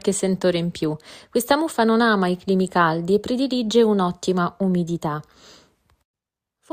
sentore in più. Questa muffa non ama i climi caldi e predilige un'ottima umidità.